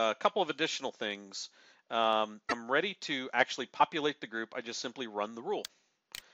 Uh, a couple of additional things. Um, I'm ready to actually populate the group, I just simply run the rule.